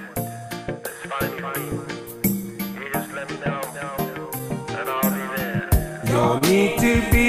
to meet, You just let me know, and I'll be there. You need to be